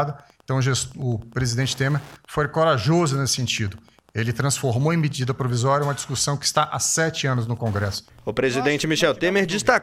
Então, o presidente Temer foi corajoso nesse sentido. Ele transformou em medida provisória uma discussão que está há sete anos no Congresso. O presidente Michel Temer destacou